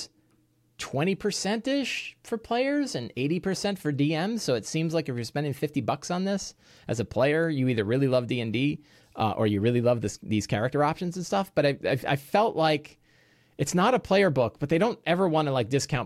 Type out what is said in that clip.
20% ish for players and 80% for DMs. So it seems like if you're spending 50 bucks on this as a player, you either really love D&D uh, or you really love this, these character options and stuff. But I, I, I felt like it's not a player book, but they don't ever want to like discount